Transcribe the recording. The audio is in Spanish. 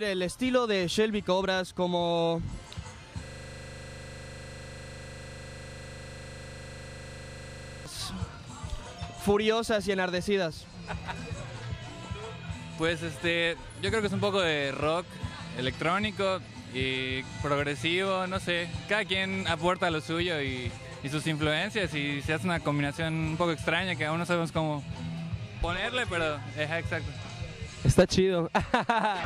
el estilo de Shelby Cobras como marmotas furiosas y enardecidas. Pues este, yo creo que es un poco de rock electrónico y progresivo, no sé. Cada quien aporta lo suyo y, sus influencias y se hace una combinación un poco extraña que aún no sabemos cómo ponerle, pero es exacto. Está chido.